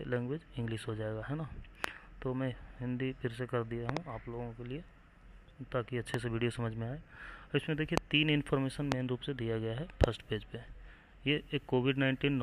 language English हो जाएगा है ना तो मैं हिंदी फिर से कर दिया हूँ आप लोगों के लिए ताकि अच्छे से वीडियो समझ में आए इसमें देखिए तीन इन्फॉर्मेशन मेन रूप से दिया गया है फर्स्ट पेज पे ये एक कोविड नाइन्टीन